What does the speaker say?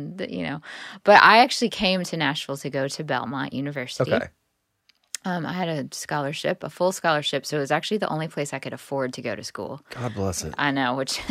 and the, you know. But I actually came to Nashville to go to Belmont University. Okay. Um, I had a scholarship, a full scholarship, so it was actually the only place I could afford to go to school. God bless it. I know, which